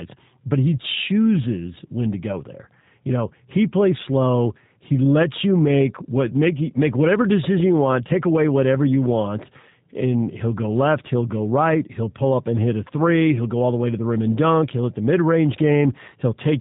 but he chooses when to go there. You know, he plays slow. He lets you make what make make whatever decision you want, take away whatever you want, and he'll go left, he'll go right, he'll pull up and hit a three, he'll go all the way to the rim and dunk, he'll hit the mid-range game, he'll take